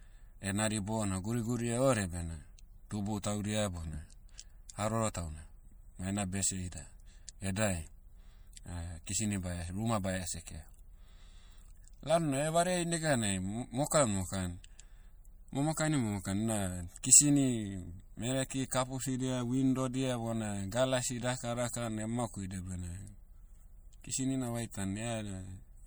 Enari bona guriguri eore bena, dubu taudia bona, haroro tauna, ma ena bese ida, edae, kisini bae- ruma baea sekea. Lalnai vareai neganai m- mokan mokan- momokani momokani na, kisini, mereki kapusidia windodia bona galasi daka daka na emakoidia bena, kisinina vaitan